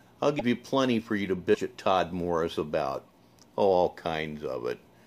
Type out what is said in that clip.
I'll give you plenty for you to bitch at Todd Morris about. Oh, all kinds of it.